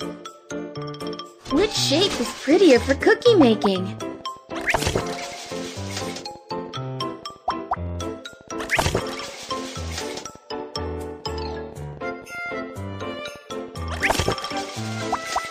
Which shape is prettier for cookie making?